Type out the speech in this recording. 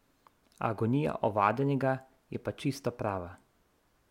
Agonija ovadenega je pa čisto prava.